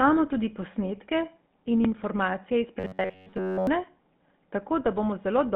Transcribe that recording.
Imamo tudi posnetke in informacije iz pretekle sezone, tako da bomo zelo